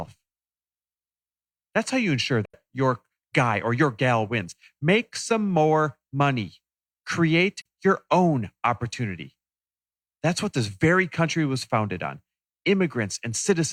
That's how you ensure that your guy or your gal wins. Make some more money. Create your own opportunity. That's what this very country was founded on. Immigrants and citizens